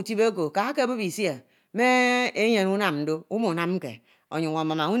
utie oko, ka kebup isie me enyene unem do umunamke, onyun anuem